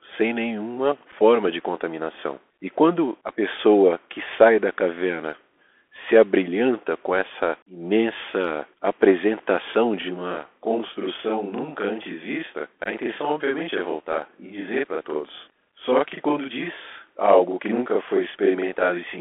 sem nenhuma forma de contaminação. E quando a pessoa que sai da caverna se abrilhanta com essa imensa apresentação de uma construção nunca antes vista, a intenção obviamente é voltar e dizer para todos. Só que quando diz algo que nunca foi experimentado e